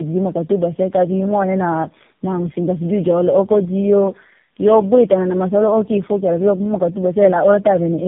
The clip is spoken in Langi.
jii mukatuba seka vii- muone na- namusinga sijui jole ukujio. Yooubwita nana namasolo ukifugira vii umwa ukatuba sera uratavene